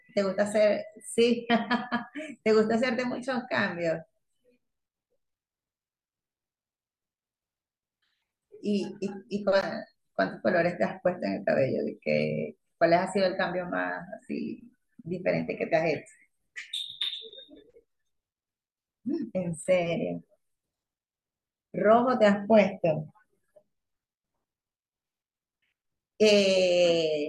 te gusta hacer, sí, te gusta hacerte muchos cambios? ¿Y, y, y cua- cuántos colores te has puesto en el cabello? ¿Y qué- cuál ha sido el cambio más así diferente que te has hecho? En serio, rojo te has puesto, eh,